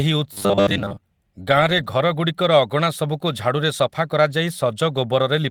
ଏହି ଉତ୍ସବ ଦିନ, ଗାଁରେ ଘରଗୁଡ଼ିକର ଅଗଣା ସବୁକୁ ଝାଡ଼ୁରେ ସଫା କରାଯାଇ ସଜ ଗୋବରରେ